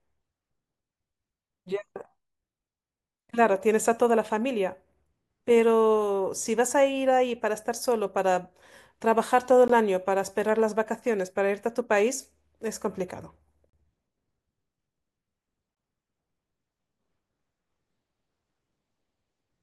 Ya, claro, tienes a toda la familia, pero si vas a ir ahí para estar solo, para trabajar todo el año, para esperar las vacaciones, para irte a tu país, es complicado.